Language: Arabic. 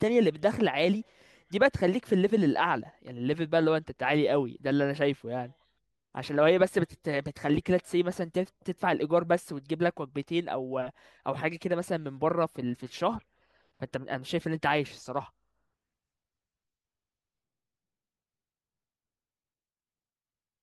التانية اللي بدخل عالي دي بقى تخليك في الليفل الاعلى يعني الليفل بقى اللي هو انت تعالي قوي ده اللي انا شايفه يعني عشان لو هي بس بتت... بتخليك لا تسي مثلا تف- تدفع الايجار بس وتجيب لك وجبتين او او حاجه كده مثلا من بره في ال... في الشهر فانت انا مش شايف ان انت عايش الصراحه